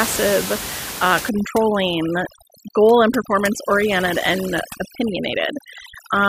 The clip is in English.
aggressive, uh, controlling, goal and performance oriented, and opinionated.